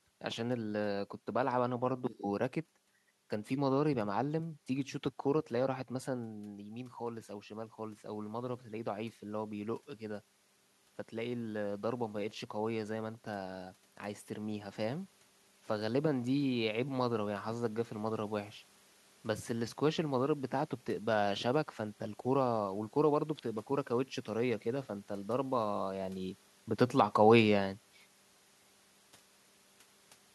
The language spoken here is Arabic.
عشان ال... كنت بلعب انا برضو راكت كان في مضارب يا معلم تيجي تشوط الكورة تلاقيها راحت مثلا يمين خالص او شمال خالص او المضرب تلاقيه ضعيف اللي هو بيلق كده فتلاقي الضربة ما بقتش قوية زي ما انت عايز ترميها فاهم فغالبا دي عيب مضرب يعني حظك جه في المضرب وحش بس الاسكواش المضارب بتاعته بتبقى شبك فانت الكرة والكرة برضو بتبقى كرة كاوتش طرية كده فانت الضربة يعني بتطلع قوية يعني